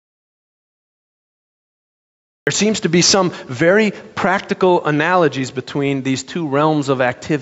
There seems to be some very practical analogies between these two realms of activity.